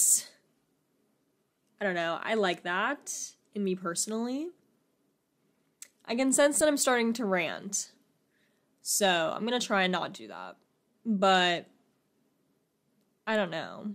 I don't know, I like that in me personally. I can sense that I'm starting to rant. So I'm gonna try and not do that. But I don't know.